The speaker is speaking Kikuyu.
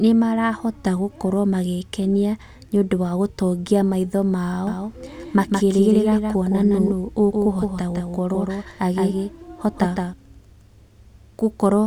nĩ marahota gũkorwo magĩkenia nĩ ũndũ wa gũtũngia maitho mao makĩrĩgĩrĩra kuona nũũ ũkũhota gũkorwo akihota gũkorwo